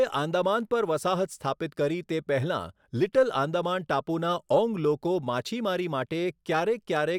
આંદામાન પર વસાહત સ્થાપિત કરી તે પહેલાં, લિટલ આંદામાન ટાપુના ઓન્ગ લોકો માછીમારી માટે ક્યારેક ક્યારેક